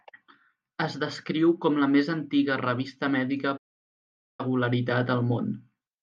Es descriu com la més antiga revista mèdica regularitat al món.